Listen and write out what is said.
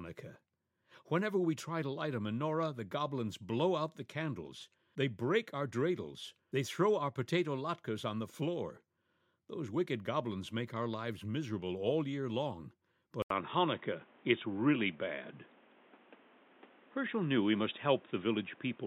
Hanukkah. Whenever we try to light a menorah, the goblins blow out the candles. They break our dreidels. They throw our potato latkes on the floor. Those wicked goblins make our lives miserable all year long, but on Hanukkah it's really bad. Herschel knew he must help the village people.